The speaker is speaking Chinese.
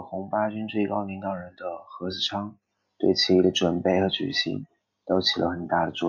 红八军最高领导人的何世昌对起义的准备和举行都起了很大的作